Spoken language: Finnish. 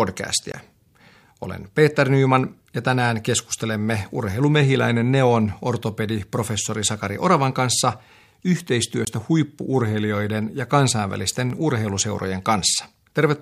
podcastia. Olen Peter Nyman ja tänään keskustelemme urheilumehiläinen neon ortopedi professori Sakari Oravan kanssa yhteistyöstä huippuurheilijoiden ja kansainvälisten urheiluseurojen kanssa. Tervetuloa.